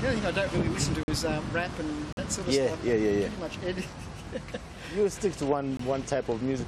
the only thing I don't really listen to is uh, rap and that sort of yeah, stuff. Yeah, yeah, yeah. Pretty much anything. you stick to one one type of music,